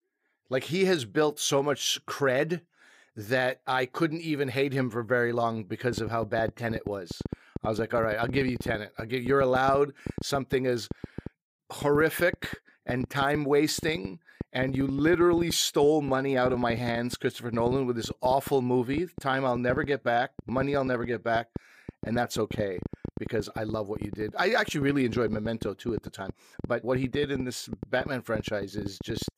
Like he has built so much cred that I couldn't even hate him for very long because of how bad Tenet was. I was like, all right, I'll give you Tenet. I'll give you're allowed something as horrific and time wasting. And you literally stole money out of my hands, Christopher Nolan, with this awful movie. Time I'll never get back, money I'll never get back. And that's okay because I love what you did. I actually really enjoyed Memento too at the time. But what he did in this Batman franchise is just